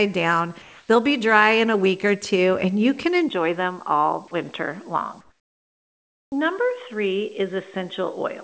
down. They'll be dry in a week or two, and you can enjoy them all winter long. Number three is essential oils.